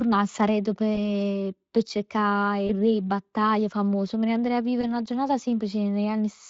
turnass a'ret p' cercà 'e re, 'e battaglie famose, me ne andrei a vivere 'na giornata semplice negli anni